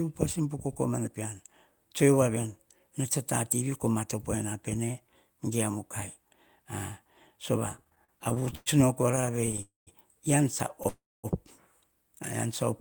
upasem po kokomana pean tsue vaveni ene tsa tativi komatopoena pene ge mukai oh. Sova nuts no kora vei ean tsa op a ean tsa